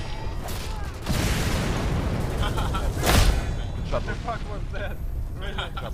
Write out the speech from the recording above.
What the fuck was that? Really?